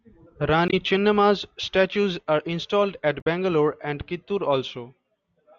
Rani Chennamma's statues are installed at Bangalore and Kittur also.